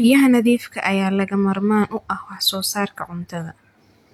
Biyaha nadiifka ah ayaa lagama maarmaan u ah wax soo saarka cuntada.